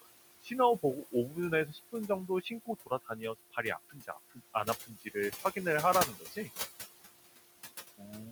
신어보고 5분에서 10분 정도 신고 돌아다녀서 발이 아픈지 아픈, 안 아픈지를 확인을 하라는 거지? 음.